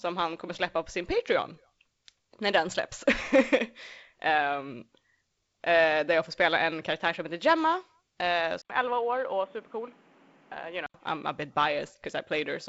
som han kommer släppa på sin Patreon när den släpps. um, eh, där jag får spela en karaktär som heter Gemma eh, som är 11 år och supercool. Uh, you know, I'm a bit biased because I played her so